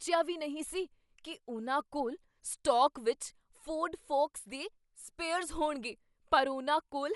ਵੀ ਨਹੀਂ ਸੀ ਕੀ ਉਨ੍ਹਾਂ ਕੋਲ ਸਟਾਕ ਵਿੱਚ ਫੋਰਡ ਫੋਕਸ ਦੇ ਸਪੇਅਰਜ਼ ਹੋਣਗੇ, ਪਰ ਉਹਨਾਂ ਕੋਲ